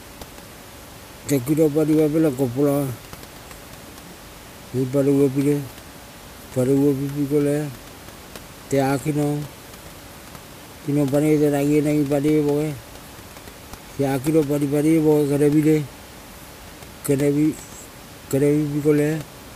tong kinong panima peleng kompola ing panou opine panou opi pi kale teakinong, kinong panoi tenang nge neng pane boge tea kinong pani pane boge kenemine. Kenemi kenemi pi. kole